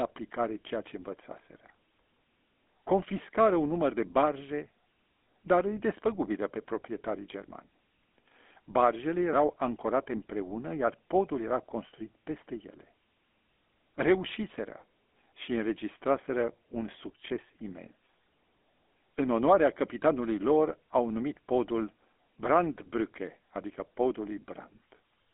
aplicare ceea ce învățaseră. Confiscară un număr de barje dar îi despăgubiră pe proprietarii germani. Barjele erau ancorate împreună, iar podul era construit peste ele. Reușiseră și înregistraseră un succes imens. În onoarea capitanului lor au numit podul Brandbrücke, adică podul lui Brand.